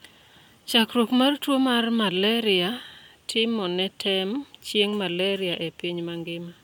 chakruok mar tuwo mar Malaria' timone tem chieng' Malaria e piny mangima